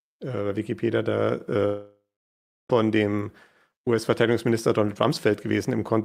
Äh, Wikipedia, da, von dem US-Verteidigungsminister Donald Rumsfeld gewesen im